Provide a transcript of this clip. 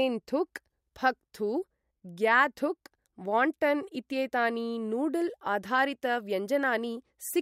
thenthuk, phaktu, gyathuk, wonton इत्येतानि noodle आधारितव्यञ्जनानि